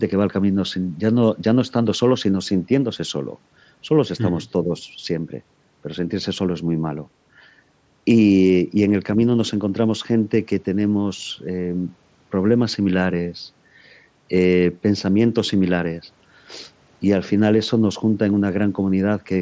que va al camino sin, ya, no, ya no estando solo, sino sintiéndose solo. Solos estamos todos siempre, pero sentirse solo es muy malo. Y, en el camino nos encontramos gente que tenemos eh, problemas similares, eh, pensamientos similares. Y al final eso nos junta en una gran comunidad que